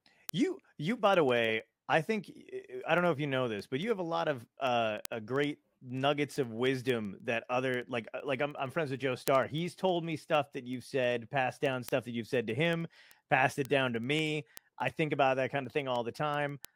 You you by the way, I think I don't know if you know this, but you have a lot of uh, a great nuggets of wisdom that other like uh, like I'm I'm friends with Joe Star. He's told me stuff that you've said, passed down stuff that you've said to him, passed it down to me. I think about that kind of thing all the time.